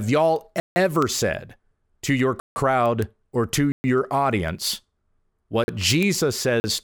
y'all ever said to your crowd, or to your audience what Jesus says to the big